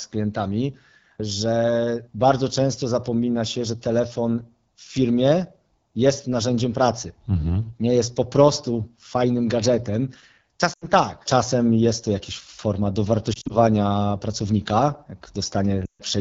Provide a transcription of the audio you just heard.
z klientami, że bardzo często zapomina się, że telefon w firmie jest narzędziem pracy. Mhm. Nie jest po prostu fajnym gadżetem. Czasem tak, czasem jest to jakaś forma dowartościowania pracownika, jak dostanie lepszej